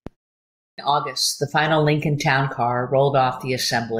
August, the final Lincoln Town Car rolled off the assembly